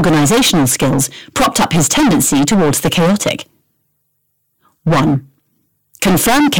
organisational skills propped up his tendency towards the chaotic. 1. Confirm